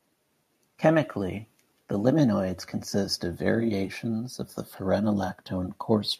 Chemically, the limonoids consist of variations of the furanolactone core